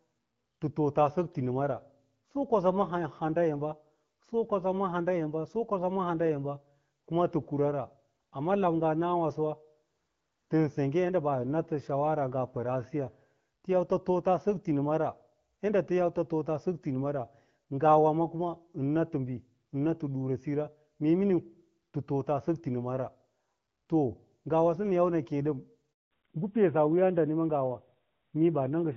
tɚ too taa sɚk tinimara, so ko sɚ ma hamda em ba, so ko sɚ ma hanɗa emba ko sɚ ma hanɗa emba kuma tɚ kurara, amma slau ngaa nasowa tɚn sengge yedda ngaa na tɚsɚ shawara pɚraa sɚya tɚ yau tɚ too tas sɚ tinimara yada tɚ yau tɚ too ta sɚk tinima ra ngawa ɚn natɚ biu, ɚn na tɚ ɗurasira, mee miniu tɚ too ta sɚk tinimara, ngawaso nɚn yau nɚ kêê ɗɚm bɚ peesa a wiiyas daniɓa ngawa mee ɓaa na ngɚ